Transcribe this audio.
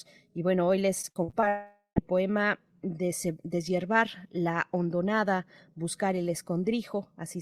Y bueno, hoy les comparto poema deshiervar la hondonada, buscar el escondrijo, así